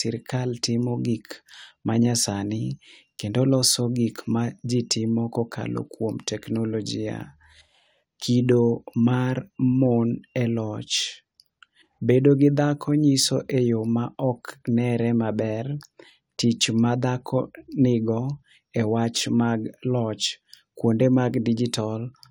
sirkal timo gik manyasani, kendo loso gik majii timo kokalo kwom teknolojia. Kido mar mon e loch: bedo gi dhako nyiso e yoo ma oknere maber tich madhako nigo e wach mag loch kwonde mag digital